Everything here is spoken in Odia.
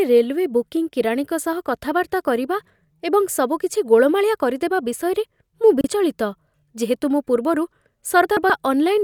ରେଲୱେ ବୁକିଂ କିରାଣୀଙ୍କ ସହ କଥାବାର୍ତ୍ତା କରିବା ଏବଂ ସବୁକିଛି ଗୋଳମାଳିଆ କରିଦେବା ବିଷୟରେ ମୁଁ ବିଚଳିତ, ଯେହେତୁ ମୁଁ ପୂର୍ବରୁ ସର୍ବଦା ଅନ୍‌ଲାଇନ୍